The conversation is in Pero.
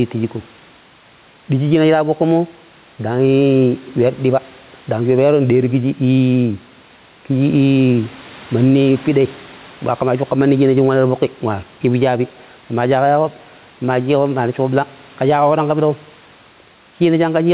ti shiƙƙom, ɗicci shi ta foƙƙomo ndang yuweroi ɗipa ndang shobero yuwero ƙisshii ƙisshi iimanni piɗai ti bi shabi ma shaƙo yaƙo ma necchuƙo ɓirang ƙe sha yaƙoƙo tanƙo pedƙo chinai shanƙa